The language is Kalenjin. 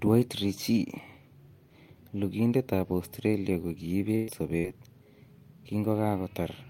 Dwight Ritchie: lugindet ab Australia ko kiibet sobet kingokagotar